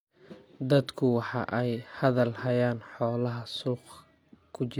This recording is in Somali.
Dadku waxa ay hadal hayaan xoolaha suuqa ku